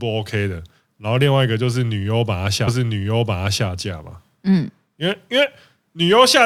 不 OK 的。然后另外一个就是女优把它下架嘛，嗯，因为因为女优下